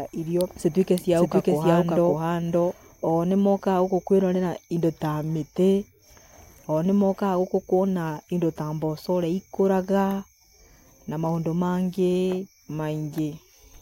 irio ituĩke cia kũnandwo. Ohonĩmokaga gũkũ kwĩrorera indo ta mĩtĩ. Ohonĩmokaga gũkũ kwona indo ta mboco ũrĩa ikũraga na maũndũ mangĩ maingĩ